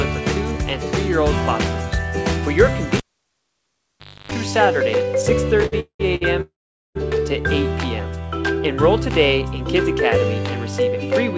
for two and three year old classrooms. For your convenience, through Saturday, 6.30 a.m. to 8 p.m. Enroll today in Kids Academy and receive a free